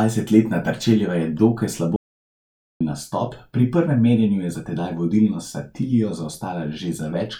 Štiriindvajsetletna Terčeljeva je dokaj slabo nastop, pri prvem merjenju je za tedaj vodilno Satilo zaostajala že za več